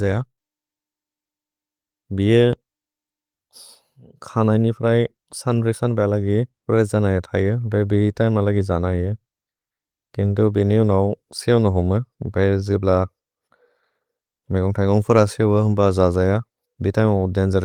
जैअ। भिए खानैनि प्रए सन्द्रि-सन्द्र लगि प्रएस् जनैअ थैअ। भिअ बीतैम लगि जनैअ। केन्तो बिनिउ नौ सेओनु हुम। भिअ जिब्ल मेकोन्ग् थैकोन्ग् फुर्र सेओनु हुम जजैअ। भितैम हो दन्गेरोउस्